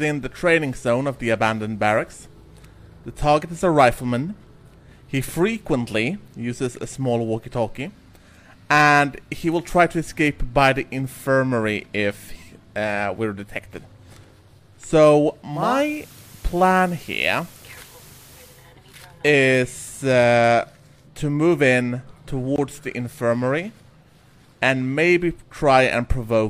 in the training zone of the abandoned barracks. The target is a rifleman. He frequently uses a small walkie-talkie. And he will try to escape by the infirmary if uh, we're detected. So my plan here is uh, to move in towards the infirmary and maybe try and provoke